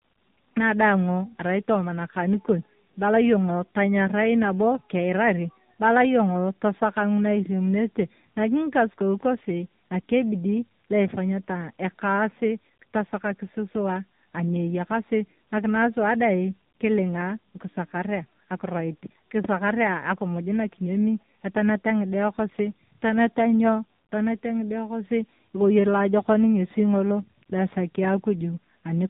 Ng’una daang’u arai tooma ng’akan kon, ibala uong’o tanyarai nabo keirari, ibala yong’o tasaka ng’una iremunete naki ng’ikasukou kosi, naki ebidii io ipanyete ekasi, kota sakakis suwa anieyakasi, king’arakinai suwa dai ng’ikiling’a lukisakaria akiroit, nakisakaria akimuj na kinyami, etaniata ng’ide kosi etaniata ny’o, etaniata ng’ide kosi, eboyer laajikoni ngesi ngloto laesaki akuju